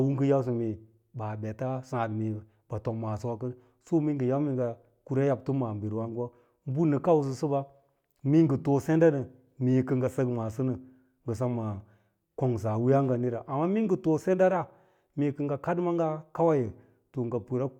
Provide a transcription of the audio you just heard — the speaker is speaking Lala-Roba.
u ngɚn yausɚ mee ɓaa bata sààd ɓɚ tom maasowa kɚn, so mee ngɚn yau mee ngɚ kura yabto maaɓiri wààgewa bɚ nɚ kausa sɚɓa mee ngɚ too senda nɚ mee kɚ ngɚ sɚk maaso nɚ nɚ, ngɚ semana kongsa a wiiyaa ngawira, amma mee ngɚ too sendara mee kɚ ngɚ kad maaga kawai to ngɚ